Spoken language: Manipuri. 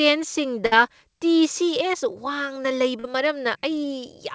ꯔꯤꯃꯤꯠꯇꯦꯟꯁꯁꯤꯡꯗ ꯇꯤ. ꯁꯤ. ꯑꯦꯁ. ꯋꯥꯡꯅ ꯂꯩꯕ ꯃꯔꯝꯅ ꯑꯩ